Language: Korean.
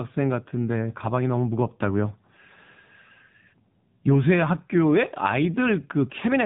같은데 가방이 너무 무겁다고요. 요새 학교에 아이들 그 캐비넷